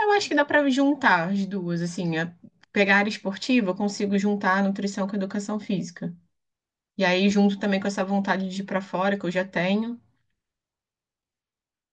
eu acho que dá pra juntar as duas, assim. a- pegar a área esportiva, eu consigo juntar a nutrição com a educação física. E aí, junto também com essa vontade de ir pra fora que eu já tenho.